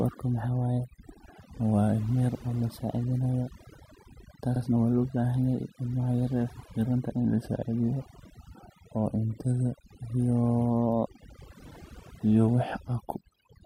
arkoh maxawaye wa ilma yar o lasacetheyni hayo, taas wa lo bahanyahay ilmaha ini lasacetheyoh oo cuntaha iyo wixi AA